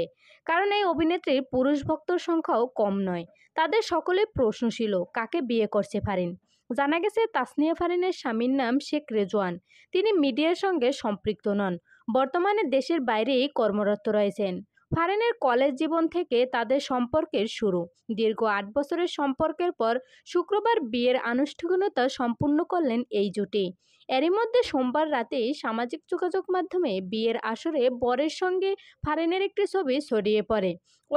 কারণ এই অভিনেত্রীর পুরুষ ভক্তর সংখ্যাও কম নয় তাদের সকলে প্রশ্ন ছিল কাকে বিয়ে করছে ফারিন জানা গেছে তাসনিয়া ফারিনের স্বামীর নাম শেখ রেজওয়ান তিনি মিডিয়ার সঙ্গে সম্পৃক্ত নন বর্তমানে দেশের বাইরেই কর্মরত রয়েছেন ফারেনের কলেজ জীবন থেকে তাদের সম্পর্কের শুরু দীর্ঘ আট বছরের সম্পর্কের পর শুক্রবার বিয়ের আনুষ্ঠানিকতা সম্পূর্ণ করলেন এই জুটি এরই মধ্যে সোমবার রাতেই সামাজিক যোগাযোগ মাধ্যমে বিয়ের আসরে বরের সঙ্গে ফারেনের একটি ছবি ছড়িয়ে পড়ে